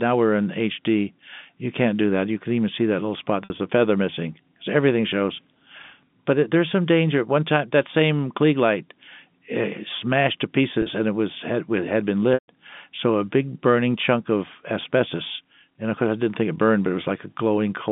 now we're in HD. You can't do that. You can even see that little spot. There's a feather missing because everything shows. But it, there's some danger. One time, that same Klieg light eh, smashed to pieces, and it was had, had been lit. So a big burning chunk of asbestos, and of course I didn't think it burned, but it was like a glowing